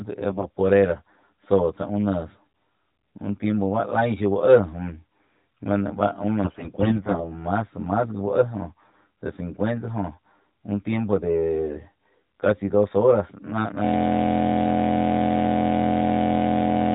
tsi vaporera zóh tsá unas un tiempo báh laig shiu uh éh mgu bá na unos cincuenta óh mas-mas gi uh éh jo de cincuen joh un tiempo de casi dos horas na-na